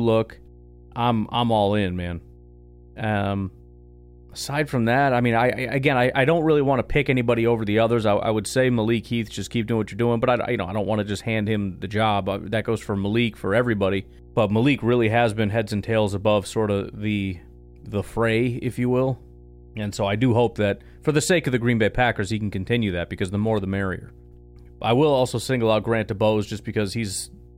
look, I'm I'm all in, man. Um, aside from that, I mean, I, I again, I, I don't really want to pick anybody over the others. I, I, would say Malik Heath, just keep doing what you're doing, but I, you know, I don't want to just hand him the job. Uh, that goes for Malik for everybody. But Malik really has been heads and tails above sort of the the fray, if you will. And so I do hope that for the sake of the Green Bay Packers, he can continue that because the more the merrier. I will also single out Grant DuBose just because he's